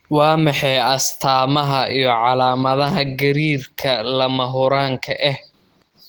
Waa maxay calaamadaha iyo calaamadaha gariirka lama huraanka ah?